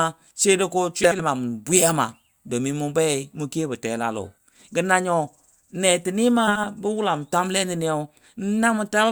sai dai swile ama mʊn bwiya. domin mʊ bei mʊ kebɔ telalɔ. gə nanyo netən ni ma bə wʊlam twam le lamʊ taba